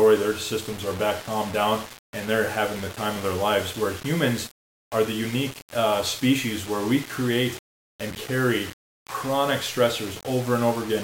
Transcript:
their systems are back calmed down, and they're having the time of their lives. Where humans, are the unique uh, species where we create and carry chronic stressors over and over again.